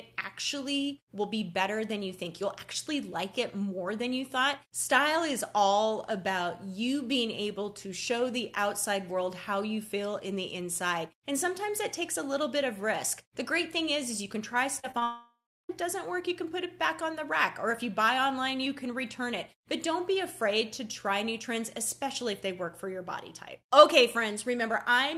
actually will be better than you think. You'll actually like it more than you thought. Style is all about you being able to show the outside world how you feel in the inside. And sometimes that takes a little bit of risk. The great thing is is you can try stuff on it doesn't work, you can put it back on the rack or if you buy online, you can return it. But don't be afraid to try new trends, especially if they work for your body type. Okay, friends, remember I